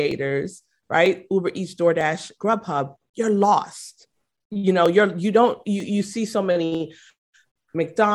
aggregators, right? Uber Eats, DoorDash, Grubhub, you're lost. You know, you're you don't you you see so many